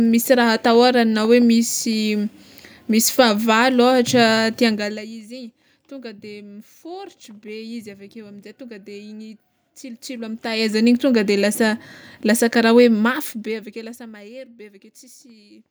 misy raha atahorany na hoe misy misy fahavalo ôhatra te hangala izy igny tonga de miforitry be izy, aveke amizay tonga de igny tsilotsilo amy tahezany igny tonga de lasa lasa kara hoe mafy be aveke lasa mahery be aveke tsisy